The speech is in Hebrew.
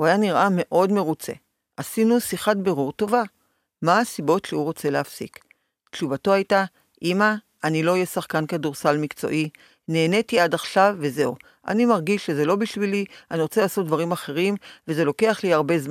היה נראה מאוד מרוצה. עשינו שיחת בירור טובה. מה הסיבות שהוא רוצה להפסיק? תשובתו הייתה, אמא, אני לא אהיה שחקן כדורסל מקצועי, נהניתי עד עכשיו וזהו. אני מרגיש שזה לא בשבילי, אני רוצה לעשות דברים אחרים, וזה לוקח לי הרבה זמן